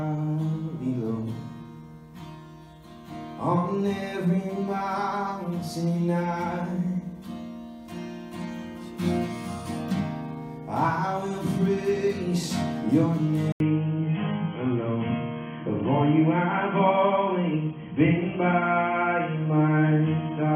valley low on every mountain I I will praise your name alone For you I've always been by my